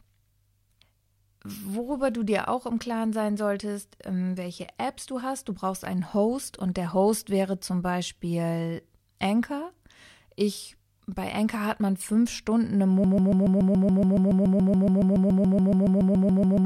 Worüber du dir auch im Klaren sein solltest, ähm, welche Apps du hast. Du brauchst einen Host und der Host wäre zum Beispiel Anchor. Ich, bei Anchor hat man fünf Stunden im Monat versuche